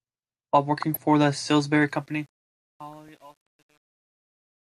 While working for the Silsby Company, Holly also developed the rotary steam engine.